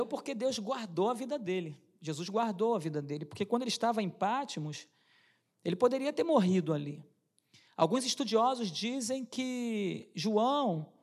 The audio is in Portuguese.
porque Deus guardou a vida dele. Jesus guardou a vida dele, porque quando ele estava em Pátimos, ele poderia ter morrido ali. Alguns estudiosos dizem que João,